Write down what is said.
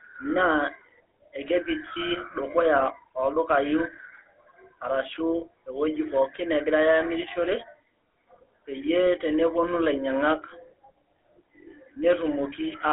naa ekepiki dukuya oldukai arashu ewoji pookin negira amirishore peyie teneponu ilainyiang'ak netumoki